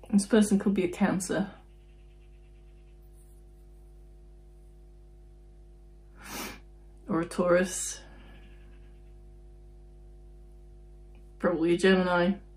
This person could be a cancer. Or a Taurus. Probably a Gemini.